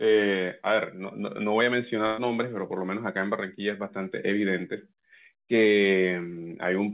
eh, a ver, no, no- no voy a mencionar nombres, pero por lo menos acá en Barranquilla es bastante evidente que mm, hay un